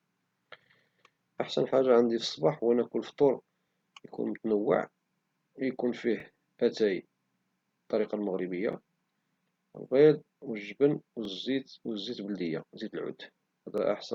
أحسن حاجة عندي في الصباح هو ناكل فطور يكون متنوع ويكون فيه أتاي بالطريقة المغربية البيض والجبن والزيت البلدية ، زيت العود، وهذا أحسن